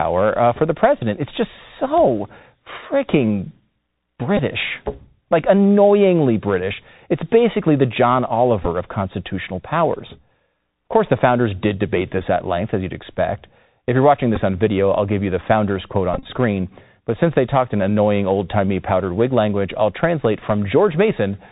power uh, for the president. It's just so freaking British like annoyingly British. It's basically the John Oliver of constitutional powers. Of course, the founders did debate this at length, as you'd expect. If you're watching this on video, I'll give you the founders' quote on screen. But since they talked in annoying old timey powdered wig language, I'll translate from George Mason